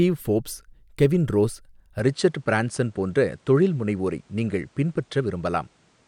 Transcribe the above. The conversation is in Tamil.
Steve Forbes, Kevin Rose, Richard Branson போன்ற தொழில்முனைவோரை நீங்கள் பின்பற்ற விரும்பலாம்.